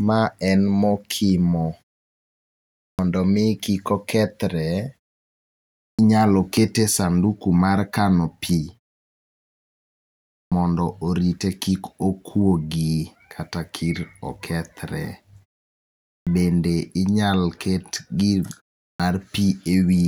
Ma en mokimo. Mondo omi kik okethre, inyalo kete e sanduku mar kano pii, mondo orite kik okuogi kata kik okethre. Bende inyalo ket gir mar pii e